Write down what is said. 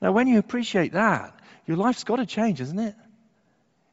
Now, when you appreciate that, your life's got to change, isn't it?